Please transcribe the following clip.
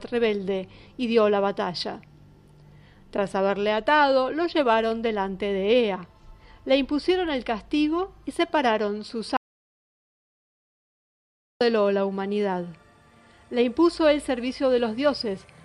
rebelde y dio la batalla. Tras haberle atado, lo llevaron delante de Ea. Le impusieron el castigo y separaron su modeló la humanidad. Le impuso el servicio de los dioses